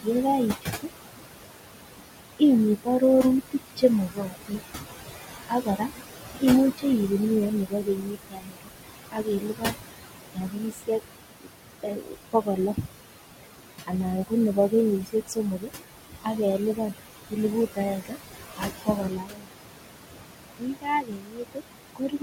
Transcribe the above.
Ye karichut inyit arorrutik chemogotin. Ak kora imuche irenewen nebo kenyit agenge ak ilipan rabishek bogol lo anan ko nebo kenyisiek somok ak ilipan elibut agenge ak bogol ang'wan. Ko ye kaginyit ii,